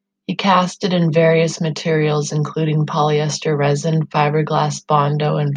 He casted in various materials, including polyester resin, fiberglass, Bondo, and